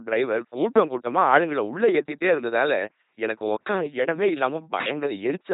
driver கூட்டம் கூட்டமா ஆளுங்கள உள்ளே ஏத்திட்டே இருந்ததால, எனக்கு உக்கார இடமே இல்லாம பயங்கர